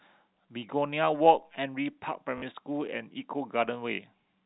Begonia Walk Henry Park Primary School and Eco Garden Way